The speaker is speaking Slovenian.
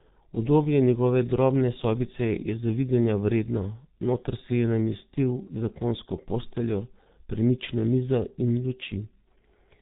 Udobje njegove drobne sobice je zavidanja vredno, noter si je namestil zakonsko posteljo, premično mizo in luči.